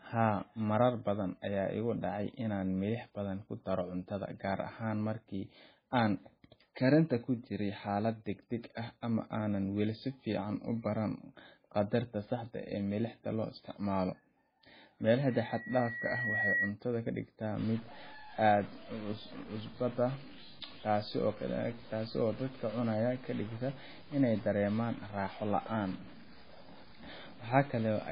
Haa, marar badan ayaa igu dhacay inaan milix badan ku daro cuntada, gaar ahaan markii aan karinta ku jiray xaalad degdeg ah ama aanan weli si fiican u baran qaddarka saxda ah ee milixda loo isticmaalo. Milixda xad dhaafka ahi waxay cuntada ka dhigtaa mid aad u cusbata, taasoo dadka cunaya ka dhigta inay dareemaan raaxo la’aan. Waxa kale oo